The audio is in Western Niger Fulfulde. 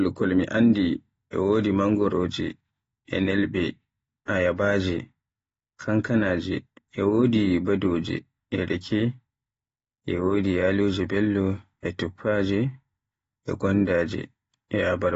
kol mi anndi e wodi mangoroje, nelbe, ayabaaje, kankanaaje, e wodi badoje, e wodi rake, e wodi yaloje bello, e tuppaje, gwandaje, e